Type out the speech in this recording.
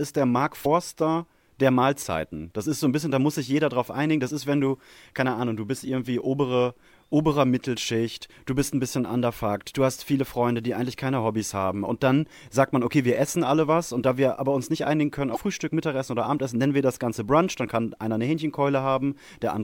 ist der Mark Forster der Mahlzeiten. Das ist so ein bisschen, da muss sich jeder drauf einigen. Das ist, wenn du, keine Ahnung, du bist irgendwie obere oberer Mittelschicht, du bist ein bisschen underfucked, du hast viele Freunde, die eigentlich keine Hobbys haben. Und dann sagt man, okay, wir essen alle was und da wir aber uns nicht einigen können, Frühstück, Mittagessen oder Abendessen, nennen wir das Ganze Brunch, dann kann einer eine Hähnchenkeule haben, der